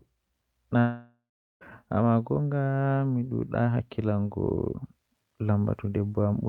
ngam kala ko a andi haa duniyaaru fuu dum don